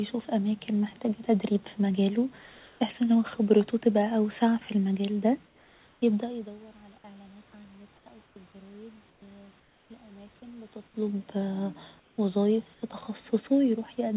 يشوف أماكن محتاجة تدريب في مجاله بحيث انه هو خبرته تبقى أوسع في المجال ده يبدأ يدور على إعلانات على النت او في الجرايد لأماكن بتطلب وظايف في تخصصه يروح